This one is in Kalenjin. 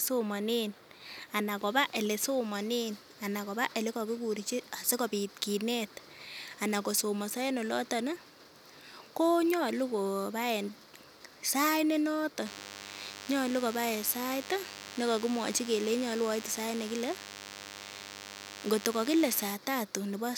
chekisomonet anan koba olesomonen ana koba olekokikurchi sikopit kinet anan kosomoso en oloton nii konyolu ko koba en sait ne noton, nyolu koba en sait tii nekokimwochi kelechi nyolu oitu en sait nekile kotko kokole saa tatu nebo